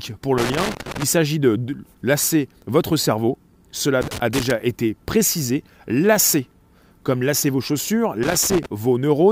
pour le lien. Il s'agit de, de lasser votre cerveau. Cela a déjà été précisé, lasser comme lasser vos chaussures, lasser vos neurones,